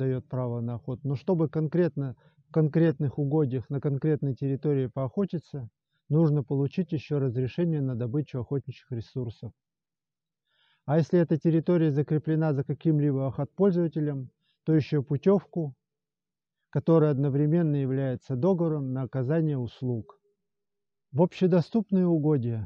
дает право на охоту. Но чтобы конкретно в конкретных угодьях на конкретной территории поохотиться, нужно получить еще разрешение на добычу охотничьих ресурсов. А если эта территория закреплена за каким-либо охотпользователем, то еще путевку, которая одновременно является договором на оказание услуг. В общедоступные угодья